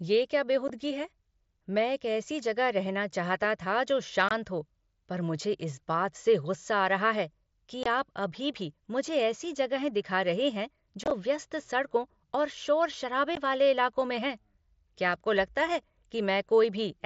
ये क्या बेहूदगी है? मैं एक ऐसी जगह रहना चाहता था जो शांत हो, पर मुझे इस बात से गुस्सा आ रहा है कि आप अभी भी मुझे ऐसी जगहें दिखा रहे हैं जो व्यस्त सड़कों और शोर शराबे वाले इलाकों में हैं। क्या आपको लगता है कि मैं कोई भी